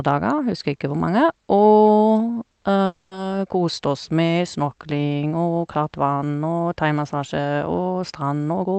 dager, husker ikke hvor mange, og koste oss med snorkling og klart vann og thaimassasje og strand og god